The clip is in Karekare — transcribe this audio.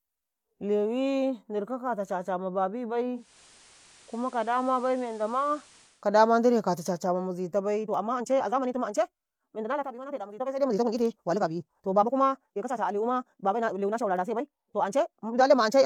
lewi ndirka kata caca ma babi bai kuma ka dabai menda ma ka mizi ta bai ndire kata caca ma mizitabai sai dai mizi tau ngunɗite waluka a biyi. To babu kuma eka caca a lewima lewi na 'yara kalisebai to ance lemma ancai